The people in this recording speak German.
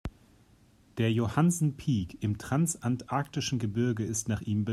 Der Johansen Peak im Transantarktischen Gebirge ist nach ihm